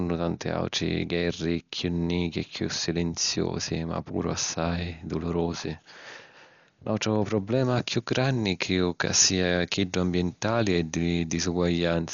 sunnu tanti àutri guerri chiù nichi e chiù silinziusi, ma puru assai dulurusi. L’àutru problema chiù granni crìu ca sia chiddu ambientali e di li disuguaglianzi